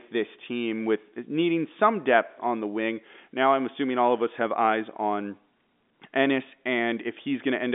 this team, with needing some depth on the wing. Now, I'm assuming all of us have eyes on Ennis and if he's going to end